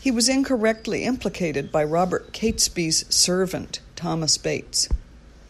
He was incorrectly implicated by Robert Catesby's servant Thomas Bates.